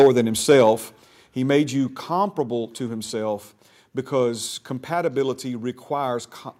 lower than Himself, He made you comparable to Himself because compatibility requires